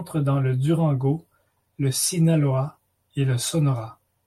dans le Durango, le Sinaloa et le Sonora.